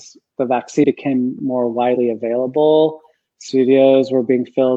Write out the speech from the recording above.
the vaccine became more widely available, studios were being filled